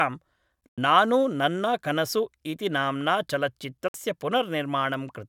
नानु नन्ना कनसु इति नाम्ना चलच्चित्रस्य पुनर्निर्माणं